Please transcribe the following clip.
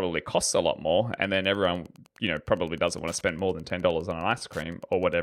probably costs a lot more. And then everyone, you know, probably doesn't want to spend more than ten dollars on an ice cream or